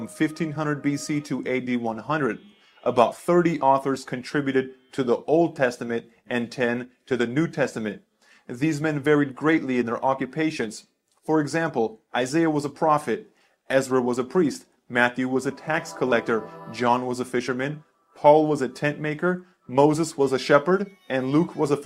1500 BC to AD 100. About 30 authors contributed to the Old Testament and 10 to the New Testament. These men varied greatly in their occupations, for example, Isaiah was a prophet, Ezra was a priest, Matthew was a tax collector, John was a fisherman, Paul was a tent maker, Moses was a shepherd, and Luke was a